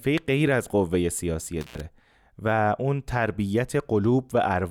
غیر از قوه سیاسیه داره و اون تربیت قلوب و ارواح،